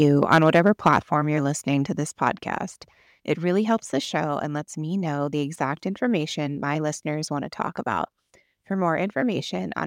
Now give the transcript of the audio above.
on whatever platform you're listening to this podcast. It really helps the show and lets me know the exact information my listeners want to talk about. For more information on